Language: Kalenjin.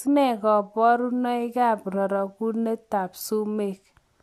nee koborunoikab rorokunetab sumek?